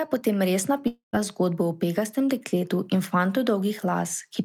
je potem res napisala zgodbo o Pegastem dekletu in fantu dolgih las, ki